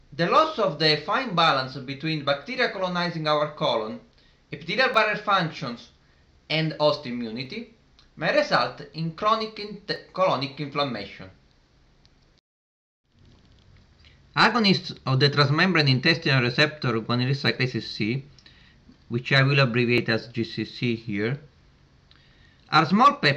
the loss of the fine balance between bacteria colonizing our colon, epithelial barrier functions, and host immunity may result in chronic, in colonic inflammation. Agonists of the transmembrane intestinal receptor guanylyl cyclase C, which I will abbreviate as GCC here, are small